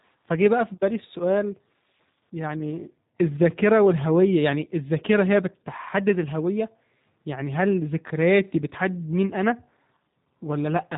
فجه بقى في بالي السؤال يعني الذاكرة والهوية يعني الذاكرة هي بتحدد الهوية يعني هل ذكرياتي بتحدد مين أنا ولا لأ